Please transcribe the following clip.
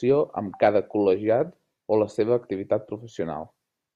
amb cada col·legiat o a la seva activitat professional.